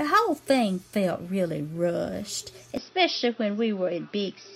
The whole thing felt really rushed, especially when we were in big